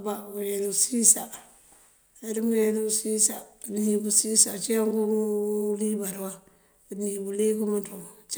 kábá, këwuweli usísá. Uler uwí mëëwel uwí usísá, mëëníibu usísá cíwunk ulíbar waŋ këëníib uliyëk umëënţúwu,